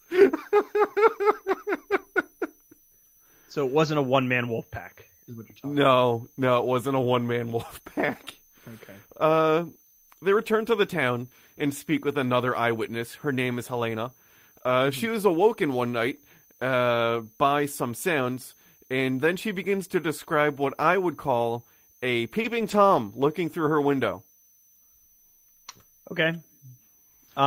so it wasn't a one man wolf pack is what you're talking. No, about. no, it wasn't a one man wolf pack. Okay. Uh, they return to the town and speak with another eyewitness. Her name is Helena. Uh, mm-hmm. she was awoken one night uh, by some sounds, and then she begins to describe what I would call a peeping tom looking through her window. Okay.